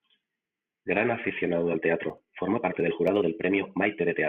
Gran aficionado al teatro, formó parte del jurado del Premio Mayte de